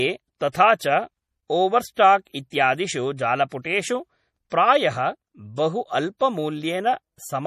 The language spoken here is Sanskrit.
तथाच ओवर्स्टाक् इत्यादिषु जालपुटेषु प्रायः बहु अल्पमूल्येन